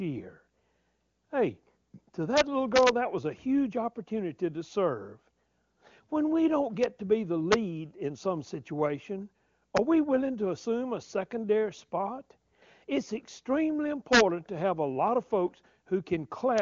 cheer. Hey, to that little girl, that was a huge opportunity to serve. When we don't get to be the lead in some situation, are we willing to assume a secondary spot? It's extremely important to have a lot of folks who can clap